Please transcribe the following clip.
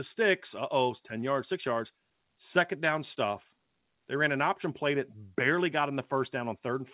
the sticks. Uh oh, 10 yards, six yards. Second down stuff. They ran an option play that barely got in the first down on third and